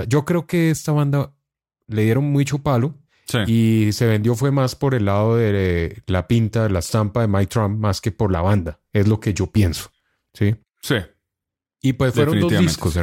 Yo creo que esta banda le dieron mucho palo y se vendió fue más por el lado de la pinta, la estampa de Mike Trump, más que por la banda. Es lo que yo pienso. Sí. Sí. Y pues fueron dos discos,